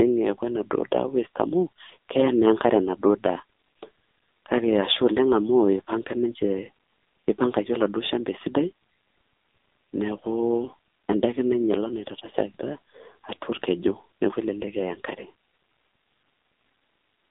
eeku enaduo duo daa waste amu keya enkare enaduo daa, kake ashe oleng' amu ipanga ninje ipanga oladuo shamba esidai, neeku endake nainyial natashere atua olkeju, neeku elelek eya enkare.